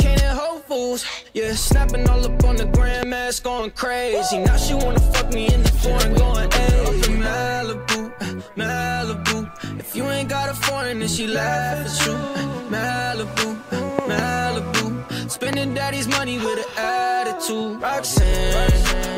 and hoe fools, yeah. Snapping all up on the grandmas, going crazy. Now she wanna fuck me in the foreign, going hey. from Malibu, Malibu. If you ain't got a foreign, then she laugh at you. Malibu, Malibu. Spending daddy's money with an attitude. Roxanne,